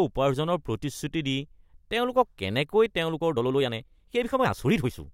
উপাৰ্জনৰ প্ৰতিশ্ৰুতি দি তেওঁলোকক কেনেকৈ তেওঁলোকৰ দললৈ আনে, সেই বিষয়ে মই আচৰিত হৈছো।